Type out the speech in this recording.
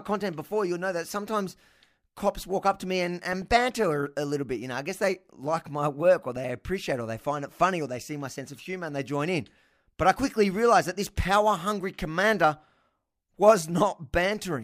content before, you'll know that sometimes cops walk up to me and, and banter a, little bit. You know, I guess they like my work or they appreciate it or they find it funny or they see my sense of humor and they join in. But I quickly realized that this power hungry commander was not bantering.